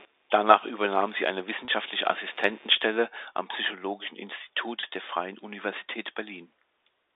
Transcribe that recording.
Danach übernahm sie eine wissenschaftliche Assistentenstelle am Psychologischen Institut der Freien Universität Berlin.